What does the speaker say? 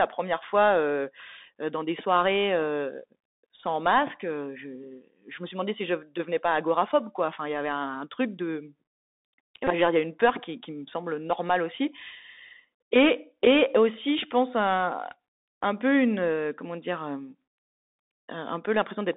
la première fois euh, dans des soirées sans masque, euh, je, me suis demandé si je devenais pas agoraphobe, quoi. Enfin, il y avait un, truc de. Enfin, il y a une peur qui, me semble normale aussi. Et, et aussi, je pense, un, un peu une. Euh, comment dire euh, un peu l'impression d'être